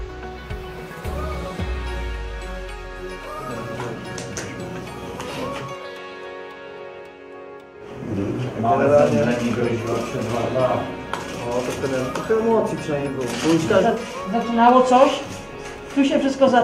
zadanie. O, to wtedy trochę emocji przynajmniej było. Bo już tak... Zaczynało coś, tu się wszystko